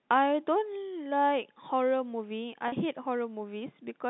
I don't like horror movie I hate horror movies because